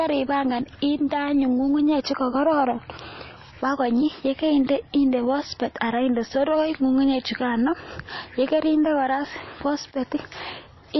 Yekaripangan indee anyone ngungunyek che kororon, back konyii. Ye keinde inde phosphate .Ana inde soroik ngungunyek chukanoo, yekerinde kora soroik